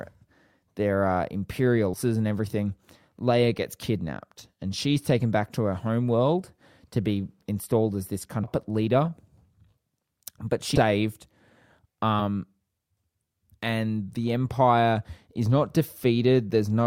they're uh, imperial officers and everything, Leia gets kidnapped and she's taken back to her homeworld to be installed as this kind puppet leader. But she's saved. Um, and the Empire He's not defeated. There's no